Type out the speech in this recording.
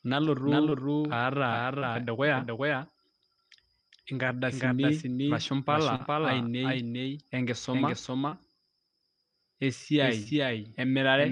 nalotu aata enedukuya nkardasini arashu impala ainei enkisuma esiai emirare